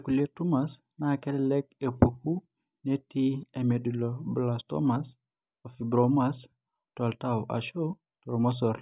kulie tumars naa kelelek epuku netii emedulloblastomas, o fibromas toltau ashu toormosor